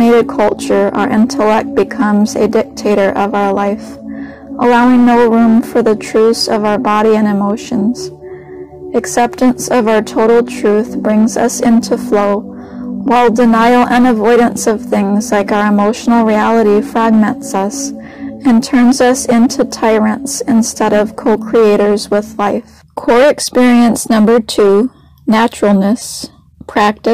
culture, our intellect becomes a dictator of our life, allowing no room for the truths of our body and emotions. Acceptance of our total truth brings us into flow, while denial and avoidance of things like our emotional reality fragments us and turns us into tyrants instead of co creators with life. Core experience number two naturalness, practice,